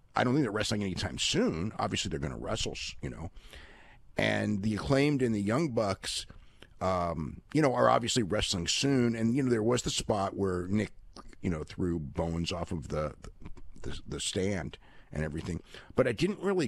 I don't think they're wrestling anytime soon. Obviously, they're going to wrestle. You know, and the acclaimed and the Young Bucks um, you know, are obviously wrestling soon. And you know, there was the spot where Nick, you know, threw Bones off of the the, the stand and everything. But I didn't really